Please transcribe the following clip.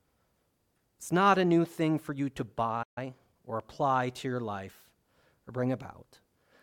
It's not a new thing for you to buy or apply to your life or bring about,